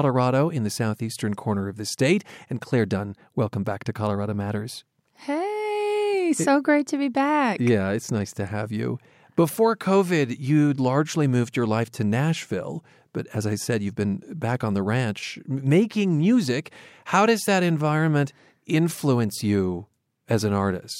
Colorado, in the southeastern corner of the state. And Clare Dunn, welcome back to Colorado Matters. Hey, so it, great to be back. Yeah, it's nice to have you. Before COVID, you'd largely moved your life to Nashville, but as I said, you've been back on the ranch making music. How does that environment influence you as an artist?